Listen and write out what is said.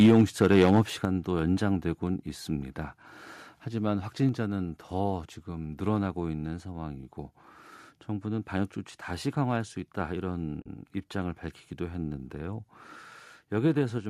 이용 시설의 영업 시간도 연장되곤 있습니다. 하지만 확진자는 더 지금 늘어나고 있는 상황이고 정부는 방역 조치 다시 강화할 수 있다 이런 입장을 밝히기도 했는데요. 여기에 대해서 좀